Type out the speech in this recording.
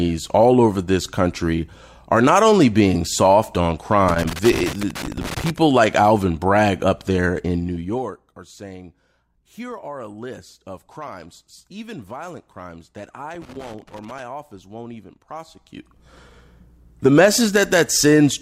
all over this country are not only being soft on crime, the, the, the, people like Alvin Bragg up there in New York are saying, here are a list of crimes, even violent crimes, that I won't or my office won't even prosecute. The message that that sends